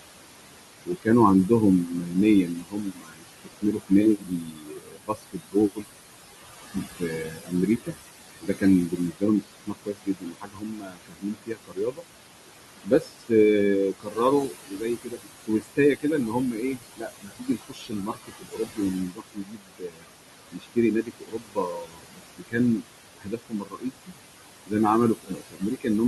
وكانوا عندهم نية إن هم يستثمروا في نادي باسكت بول في أمريكا وده كان بالنسبة لهم استثمار كويس جدا وحاجة هم فاهمين فيها كرياضة بس آه، قرروا زي كده في تويستايه كده ان هم ايه لا ما تيجي نخش الماركت الاوروبي ونروح نجيب آه، نشتري نادي في اوروبا بس كان هدفهم الرئيسي زي ما عملوا في, في امريكا ان هم